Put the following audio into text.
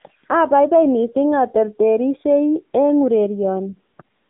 Abaibai missing aterterisye eng ureryoni